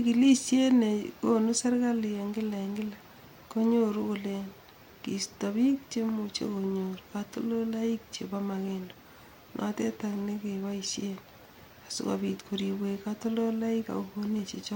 chikilishet nekonu serekali en kila eng kila konyoru kole keisto bik chemoche konyor katoldolik chebo magendo noteton nekiboishe korib katoldolik eng